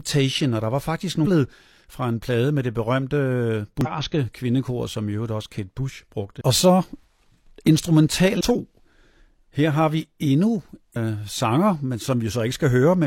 Temptation, og der var faktisk nogle samlet fra en plade med det berømte øh, bulgarske kvindekor, som i øvrigt også Kate Bush brugte. Og så instrumental to. Her har vi endnu øh, sanger, men som vi så ikke skal høre, men